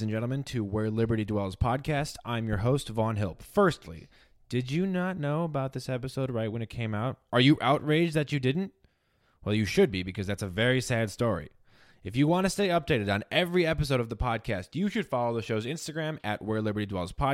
and gentlemen, to Where Liberty Dwells podcast. I'm your host, Vaughn Hilp. Firstly, did you not know about this episode right when it came out? Are you outraged that you didn't? Well, you should be because that's a very sad story. If you want to stay updated on every episode of the podcast, you should follow the show's Instagram at Where Liberty Dwells